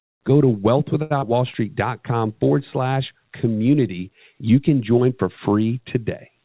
Go to wealthwithoutwallstreet.com forward slash community. You can join for free today.